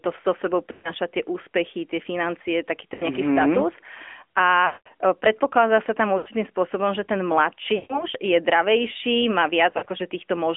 to so sebou prináša tie úspechy, tie financie, taký ten nejaký mm-hmm. status. A e, predpokladá sa tam určitým spôsobom, že ten mladší je dravejší, má viac akože týchto